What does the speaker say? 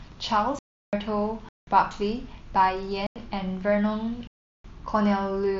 Charles Burton Buckley Bai Yan and Vernon Cornelius